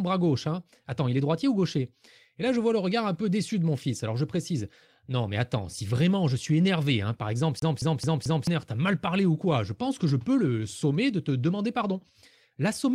bras gauche. Hein. Attends, il est droitier ou gaucher Et là, je vois le regard un peu déçu de mon fils, alors je précise. Non, mais attends, si vraiment je suis énervé, hein, par exemple, Riner t'a mal parlé ou quoi, je pense que je peux le sommer de te demander pardon. L'assommer